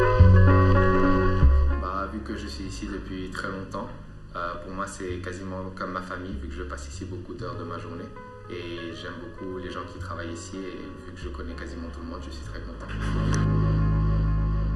je suis ici depuis très longtemps. Euh, pour moi, c'est quasiment comme ma famille, vu que je passe ici beaucoup d'heures de ma journée. Et j'aime beaucoup les gens qui travaillent ici, et vu que je connais quasiment tout le monde, je suis très content.